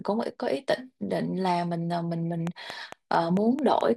cũng có ý định định là mình ờ, mình mình ờ, muốn đổi